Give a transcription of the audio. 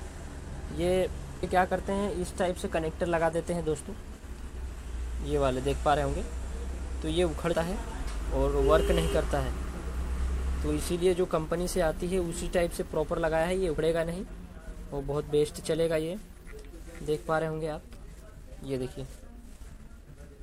ये क्या करते हैं इस टाइप से कनेक्टर लगा देते हैं दोस्तों ये वाले देख पा रहे होंगे तो ये उखड़ है और वर्क नहीं करता है तो इसीलिए जो कंपनी से आती है उसी टाइप से प्रॉपर लगाया है ये उखड़ेगा नहीं और बहुत बेस्ट चलेगा ये देख पा रहे होंगे आप ये देखिए